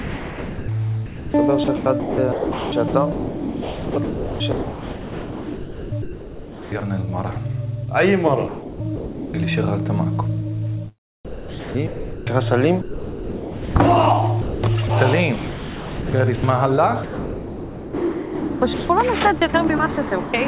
جابر؟ بيسان! احكي لي عن المرأة أي مرة؟ اللي شغلت معكم سليم كيف سليم؟ سليم تذكرتي اسمها هلا؟ باش تمرنا سادي ما معشسة اوكي؟